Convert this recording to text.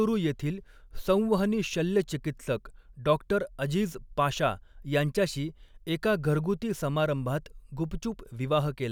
येथील संवहनी शल्यचिकित्सक डॉ. अझीज पाशा यांच्याशी एका घरगुती समारंभात गुपचूप विवाह केला.